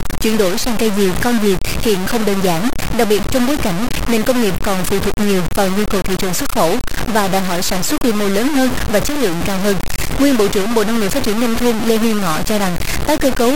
chuyển đổi sang cây gì, con gì hiện không đơn giản, đặc biệt trong bối cảnh nền công nghiệp còn phụ thuộc nhiều vào nhu cầu thị trường xuất khẩu và đòi hỏi sản xuất quy mô lớn hơn và chất lượng cao hơn. Nguyên Bộ trưởng Bộ Nông nghiệp Phát triển Nông thôn Lê Huy Ngọ cho rằng tái cơ cấu